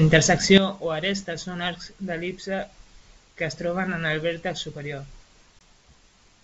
d'intersecció o arestes són arcs d'el·lipse que es troben en el vèrtex superior.